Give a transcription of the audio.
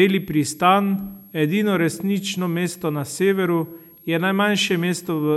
Beli pristan, edino resnično mesto na Severu, je najmanjše mesto v